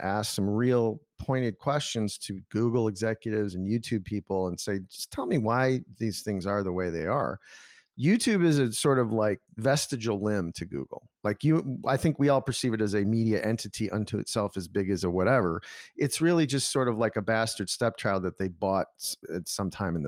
ask some real pointed questions to Google executives and YouTube people and say, just tell me why these things are the way they are. YouTube is a sort of like vestigial limb to Google. Like you, I think we all perceive it as a media entity unto itself, as big as a whatever. It's really just sort of like a bastard stepchild that they bought at some time in the